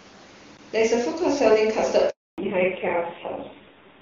there is a food court selling Custard behind Kya's house